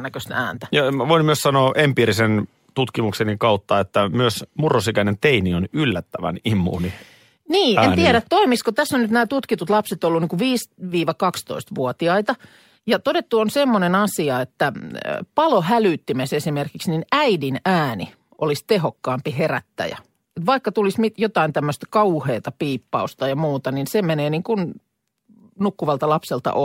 näköistä ääntä. Ja mä voin myös sanoa empiirisen tutkimukseni kautta, että myös murrosikäinen teini on yllättävän immuuni niin, en tiedä, toimisiko. Tässä on nyt nämä tutkitut lapset ollut niin 5-12-vuotiaita. Ja todettu on semmoinen asia, että äh, palohälyttimes esimerkiksi niin äidin ääni olisi tehokkaampi herättäjä. Vaikka tulisi jotain tämmöistä kauheata piippausta ja muuta, niin se menee niin kuin nukkuvalta lapselta